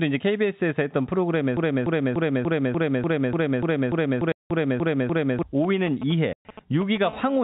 이제 KBS에서 했던 프로그램에서 5위는 이해, 6위가 황혼